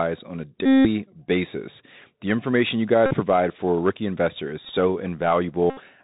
on a daily basis. The information you guys provide for a rookie investor is so invaluable.